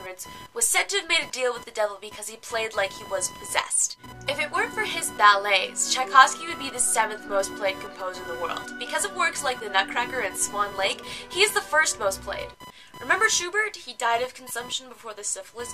was said to have made a deal with the devil because he played like he was possessed. If it weren't for his ballets, Tchaikovsky would be the seventh most played composer in the world. Because of works like The Nutcracker and Swan Lake, he is the first most played. Remember Schubert? He died of consumption before the syphilis